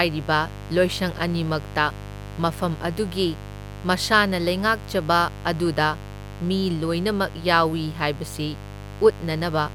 ꯄꯥꯏꯔꯤꯕ ꯂꯣꯏꯁꯪ ꯑꯅꯤꯃꯛꯇ ꯃꯐꯝ ꯑꯗꯨꯒꯤ ꯃꯁꯥꯅ ꯂꯩꯉꯥꯛꯆꯕ ꯑꯗꯨꯗ ꯃꯤ ꯂꯣꯏꯅꯃꯛ ꯌꯥꯎꯢ ꯍꯥꯏꯕꯁꯤ ꯎꯠꯅꯅꯕ